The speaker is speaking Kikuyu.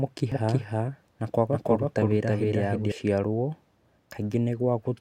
mũkiha na kwaga kũruta wĩra hĩndĩ ya gũciarwo kaingĩ nĩ gwa